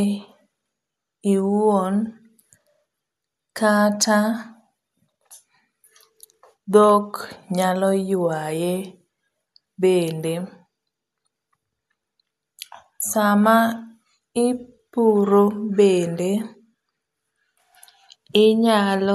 iwuon kata dhok nyalo ywaye bende sama ipuro bende inyalo